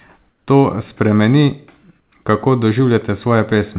To spremeni, kako doživljate svoje pesmi?